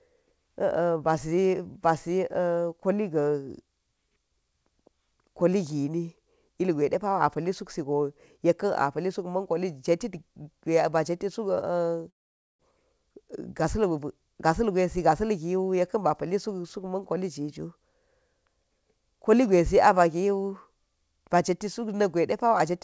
ba zi kol ga̱ koli gili suk si go yeka̱n a pali suk mankoli gini jetit gwe ba pali swe gasa̱l gwe zi gasil giwu yekan ba pali suk man koli jiju kwali gwe zi abagiwa nak gwe de pawo a jeti